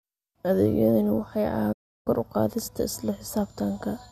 Adeegyadani waxay caawiyaan kor u qaadista isla xisaabtanka.